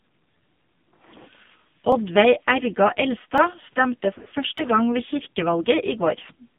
Oddveig Erga Elstad stemte for første gang ved kirkevalget i går.